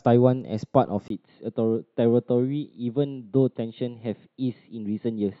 Taiwan as part of its territory even though tension have eased in recent years